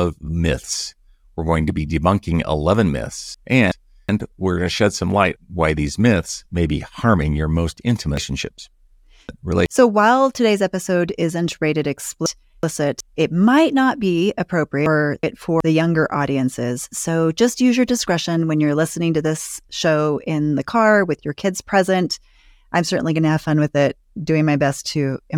of myths. We're going to be debunking 11 myths, and we're going to shed some light why these myths may be harming your most intimate relationships. So, while today's episode isn't rated explicit, it might not be appropriate for the younger audiences. So, just use your discretion when you're listening to this show in the car with your kids present I'm certainly going to have fun with it, doing my best to